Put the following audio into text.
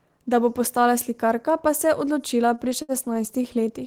Da bo postala slikarka, pa se je odločila pri šestnajstih letih.